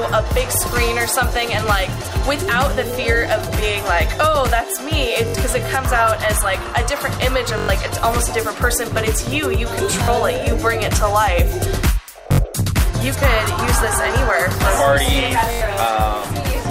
a big screen or something and like without the fear of being like, oh, that's me. It's because it comes out as like a different image of like it's almost a different person, but it's you. You control it. You bring it to life. You could use this anywhere. Party, um,